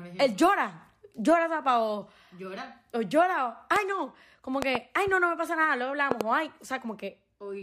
El llora. Llora zapa o. Llora. O llora o. Ay, no. Como que, ay, no, no me pasa nada, luego hablamos. O ay, o sea, como que.